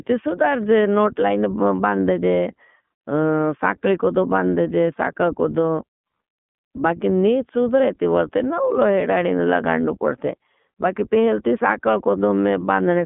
सुधार जे, नोट लाइन बांध जे, साकली कोड़ो बांध जे, साकल कोड़ो, बाकि निष्टु सुद्रेती बलते, नऊलो हेडारीन लगाणड पड़ते। बाकि पेहल ती साकल कोड़ो में बांधने